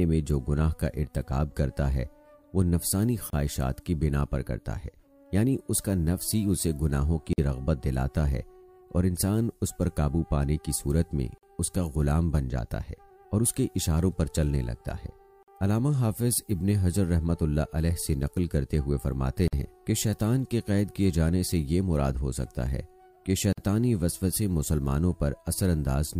में जो गुनाह का इरतकाब करता है वो नफसानी ख्वाहिशात की बिना पर करता है यानी उसका नफ्स ही उसे गुनाहों की रगबत दिलाता है और इंसान उस पर काबू पाने की सूरत में उसका गुलाम बन जाता है और उसके इशारों पर चलने लगता है अलामा हाफिज इबन हजर रहमतुल्ला अलैह से नकल करते हुए फरमाते हैं कि शैतान के कैद किए जाने से ये मुराद हो सकता है कि शैतानी वसवसे मुसलमानों पर असरअंदाज